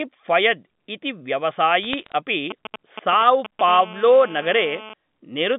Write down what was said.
Fayad इति व्यवसायी अपि साव् पाव्लो नगरे